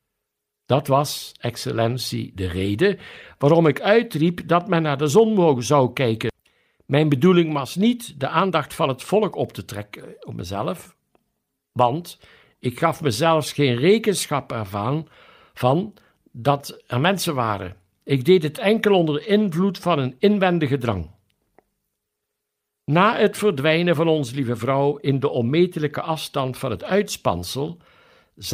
Dat was, excellentie, de reden waarom ik uitriep dat men naar de zon zou kijken. Mijn bedoeling was niet de aandacht van het volk op te trekken eh, op mezelf, want ik gaf mezelf geen rekenschap ervan van dat er mensen waren. Ik deed het enkel onder de invloed van een inwendige drang. Na het verdwijnen van ons lieve vrouw in de onmetelijke afstand van het uitspansel,